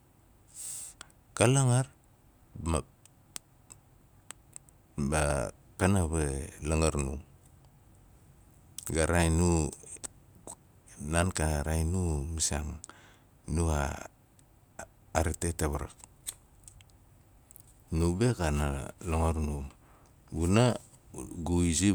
ka langar ma ma a- kana we langar nu. Ka raaen nu, naan ka raaen nu misiaang nu a rate tawarak nu be kana longor na, vuna gu izi